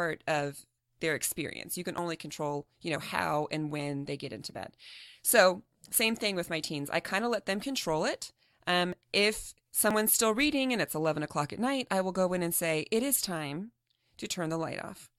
part of their experience. You can only control, you know, how and when they get into bed. So same thing with my teens. I kind of let them control it. Um, if someone's still reading and it's 11 o'clock at night, I will go in and say, it is time to turn the light off.